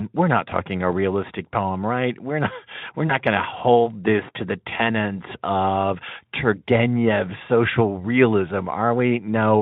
we're not talking a realistic poem, right? We're not we're not going to hold this to the tenets of Turgenev social realism, are we? No,